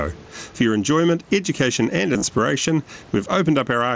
For your enjoyment, education, and inspiration, we've opened up our